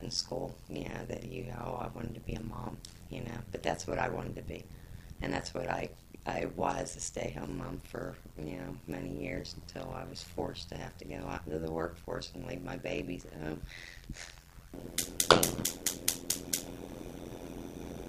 in school, you know, that you, oh, I wanted to be a mom, you know, but that's what I wanted to be, and that's what I I was a stay home mom for you know many years until I was forced to have to go out into the workforce and leave my babies at home.